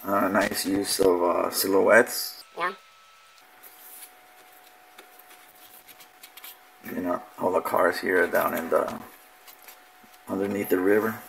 Uh, nice use of uh, silhouettes, you know. You know, all the cars here down in the underneath the river.